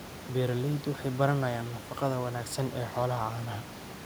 Beeraleydu waxay baranayaan nafaqada wanaagsan ee xoolaha caanaha.